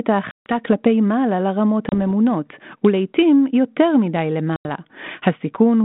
את ההחלטה כלפי מעלה לרמות הממונות, ולעיתים יותר מדי למעלה. הסיכון